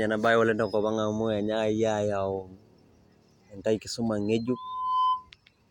ena bae oleng tenkop ang oleng amu enyakaki ayau enkae kisuma ngejuk